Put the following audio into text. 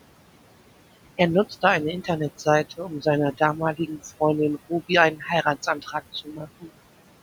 Er nutzte eine Internetseite, um seiner damaligen Freundin Ruby einen Heiratsantrag zu machen.